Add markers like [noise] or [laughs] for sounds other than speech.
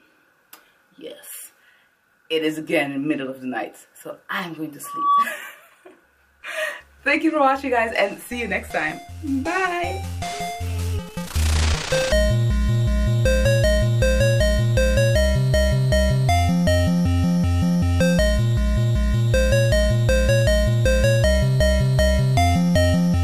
yes it is again in the middle of the night so i'm going to sleep [laughs] Thank you for watching guys and see you next time. Bye!